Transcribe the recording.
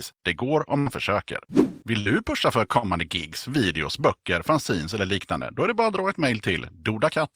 Det går om man försöker. Vill du pusha för kommande gigs, videos, böcker, fanzines jeans eller liknande, då är det bara att dra ett mejl till dodakatten